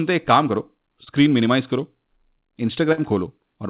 सुनते एक काम करो स्क्रीन मिनिमाइज करो इंस्टाग्राम खोलो और